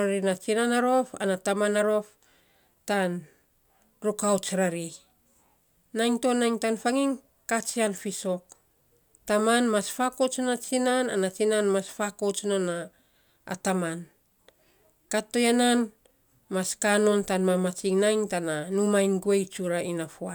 mirori na tsinan a rof ana taman a rof, tan rakauts rar. Nainy to nainy tan faging katsian fiisok, taman mas fakouts non a tsinan, ana tsinai mas fakouts non a taman. Kat toya nan mas kaa non koman na numaa iny guei tsura inafua.